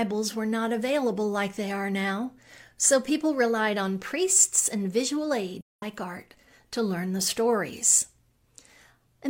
Bibles were not available like they are now, so people relied on priests and visual aids like art to learn the stories.